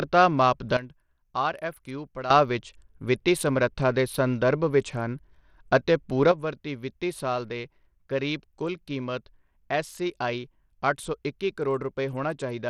ਮਾਪਦੰਡ ਆਰਐੱਫਕਯੂ ਪੜਾਅ ਵਿੱਚ ਵਿੱਤੀ ਸਮਰੱਥਾ ਦੇ ਸੰਦਰਭ ਵਿੱਚ ਹਨ ਅਤੇ ਪੂਰਬਵਰਤੀ ਵਿੱਤੀ ਸਾਲ ਦੇ ਕਰੀਬ ਕੁੱਲ ਕੀਮਤ ਐੱਸਸੀਆਈ ਅੱਠ ਸੌ ਇੱਕੀ ਕਰੋੜ ਰੁਪਏ ਹੋਣਾ ਚਾਹੀਦਾ